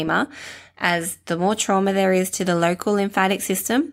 as the more trauma there is to the local lymphatic system,